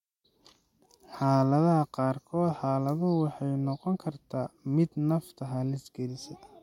Xaaladaha qaarkood, xaaladdu waxay noqon kartaa mid nafta halis gelisa.